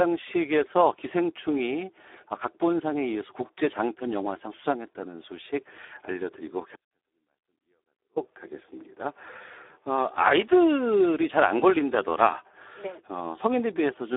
시상식에서 기생충이 아, 각본상에 이어서 국제 장편 영화상 수상했다는 소식 알려드리고 이어가도록 하겠습니다. 어, 아이들이 잘 안 걸린다더라. 네. 어, 성인에 비해서 좀